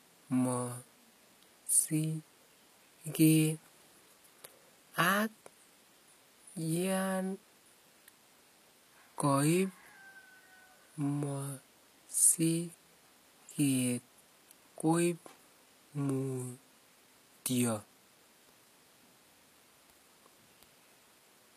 mosiket ak yoon koib mosiket koib mutio.